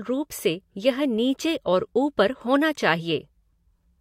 रूप से यह नीचे और ऊपर होना चाहिए।